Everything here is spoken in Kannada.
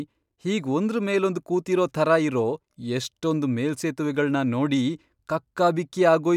ಹೀಗ್ ಒಂದ್ರ್ ಮೇಲೊಂದ್ ಕೂತಿರೋ ಥರ ಇರೋ ಎಷ್ಟೊಂದ್ ಮೇಲ್ಸೇತುವೆಗಳ್ನ ನೋಡಿ ಕಕ್ಕಾಬಿಕ್ಕಿ ಆಗೋಯ್ತು